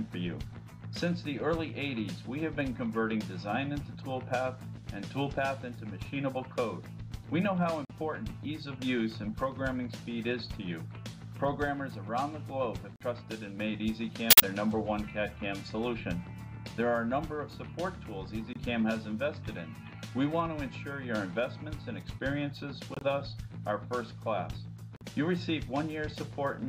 for you. Since the early 80s, we have been converting design into toolpath and toolpath into machinable code. We know how important ease of use and programming speed is to you. Programmers around the globe have trusted and made EZ-CAM their number one CAD CAM solution. There are a number of support tools EZ-CAM has invested in, we want to ensure your investments and experiences with us are first class. You receive one year support and